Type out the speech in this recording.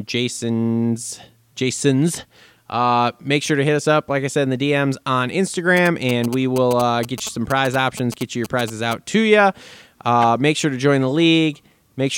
Jason's Jason's. Uh, make sure to hit us up, like I said, in the DMs on Instagram, and we will uh, get you some prize options, get you your prizes out to you. Uh, make sure to join the league. Make